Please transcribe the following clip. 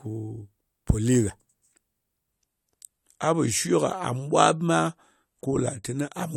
po pole gha. A ɓa shwe kɨ am ɓwab ma, ko ltini am